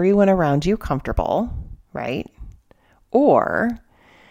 around you comfortable, right? Or